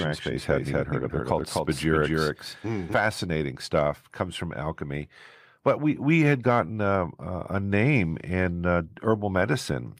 extraction space hadn't even heard of. They're called spagyrics. Mm. Fascinating stuff. Comes from alchemy. But we, we had gotten a, uh, uh, a name in uh, herbal medicine